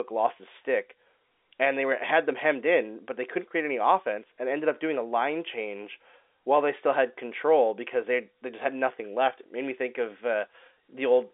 lost his stick, and they were had them hemmed in, but they couldn't create any offense and ended up doing a line change while they still had control because they they just had nothing left. It made me think of uh, the old